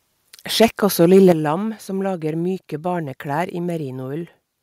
Sjekk også Lille Lam, som lager myke barneklær i merinoull.